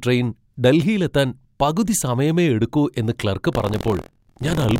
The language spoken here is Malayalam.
ട്രെയിൻ ഡൽഹിയിലെത്താൻ പകുതി സമയമേ എടുക്കൂ എന്ന് ക്ലർക്ക് പറഞ്ഞപ്പോൾ ഞാൻ